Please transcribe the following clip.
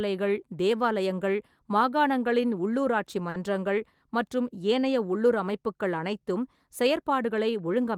தேவாலயங்கள், மாகாணங்களின் உள்ளூராட்சி மன்றங்கள் மற்றும் ஏனைய உள்ளூர் அமைப்புக்கள் அனைத்தும் செயற்பாடுகளை